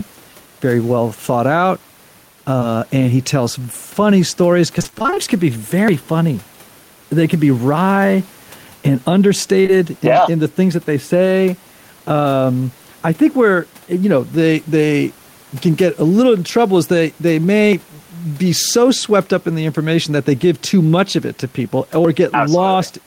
very well thought out, uh, and he tells funny stories because fives can be very funny. They can be wry and understated yeah. in, in the things that they say um, I think where you know they they can get a little in trouble is they they may be so swept up in the information that they give too much of it to people or get Absolutely. lost